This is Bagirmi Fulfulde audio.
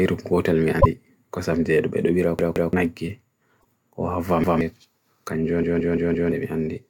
kotel mi handi, kosam zedu bedu bi ra kohanagi, kohavam de kanjoni kosam zedu mi handi.